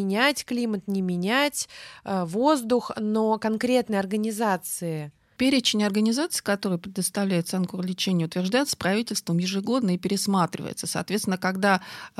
менять климат, не менять, э, воздух, но конкретные организации Перечень организаций, которые предоставляют санкур лечения, утверждается правительством ежегодно и пересматривается. Соответственно, когда